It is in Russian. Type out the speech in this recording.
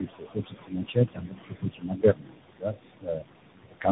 что хочется начать там вот с эпохи модерна, да, с э,